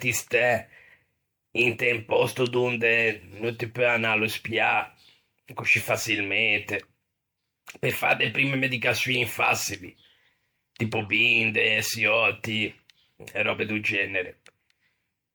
ti stæ int'un pòsto donde no ti peu anâ à l'uspiâ coscì façilmente, pe fâ de primme medicaçioin façili, tipo binde, çiöti e röbe do genere,